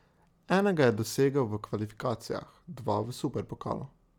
Enega je dosegel v kvalifikacijah, dva v superpokalu.